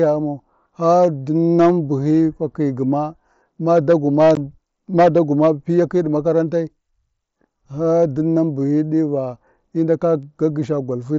khiya U’mmau, har dinnan bu hyi fakhi gma ma daguma ma daguma piyakhi ɗi makarantai, har dinnan bu hyi ɗiba, ya ndaka gaggyisha gwalfiti